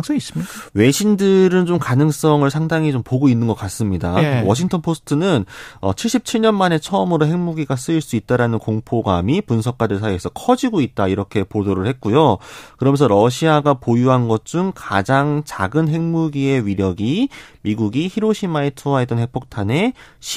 있습니까? 외신들은 좀 가능성을 상당히 좀 보고 있는 것 같습니다. 예. 워싱턴 포스트는 77년 어, 만에 처음으로 핵무기가 쓰일 수 있다라는 공포감이 분석가들 사이에서 커지고 있다 이렇게 보도를 했고요. 그러면서 러시아가 보유한 것 중 가장 작은 핵무기의 위력이 미국이 히로시마에 투하했던 핵폭탄의